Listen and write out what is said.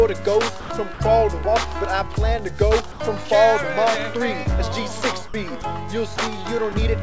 order goes from crawl to walk, but I plan to go from fall to mark three. That's G6. You'll see you don't need a